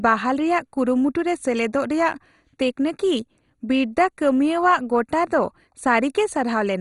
ᱵᱟᱦᱟᱞ ᱨᱮᱭᱟᱜ ᱠᱩᱨᱩᱢᱩᱴᱩ ᱨᱮ ᱥᱮᱞᱮᱫᱚᱜ ᱨᱮᱭᱟᱜ ᱛᱟᱹᱠᱱᱤᱠᱤ ᱵᱤᱨᱫᱟᱹ ᱠᱟᱹᱢᱤᱭᱟᱹᱣᱟᱜ ᱜᱚᱴᱟ ᱫᱚ ᱥᱟᱹᱨᱤᱜᱮ ᱥᱟᱨᱦᱟᱣ ᱞᱮᱱᱟ